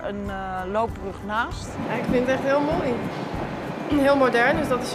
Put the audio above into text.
een eh, loopbrug naast. ik vind het echt heel mooi. Heel modern, dus dat is